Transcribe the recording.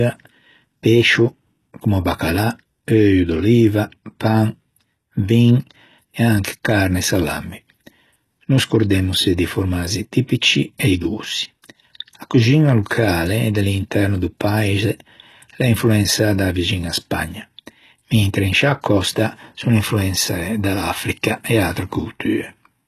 pescio comme o bacalà, euio de oliva, pan, vin e anche carne e salamme. No scordemmose di formazzi tipici e dôsci. A coxiña locale, de l'interno do paise a l'é influensâ da-a vixiña Spagna, mentre in sciâ còsta son influensæ da l'Africa e atre coltue.